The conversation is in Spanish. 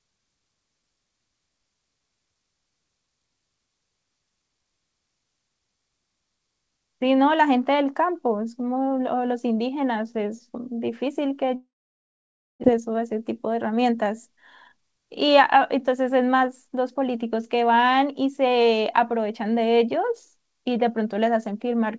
Sí, no, la gente del campo, es como lo- los indígenas, es difícil que ellos acceso a ese tipo de herramientas. Y a- a- entonces es más los políticos que van y se aprovechan de ellos y de pronto les hacen firmar